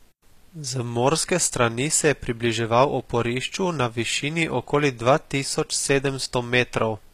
Z morske strani se je približeval oporišču na višini okoli dva tisoč sedemsto metrov.